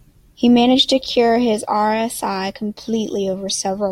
He managed to cure his RSI completely over several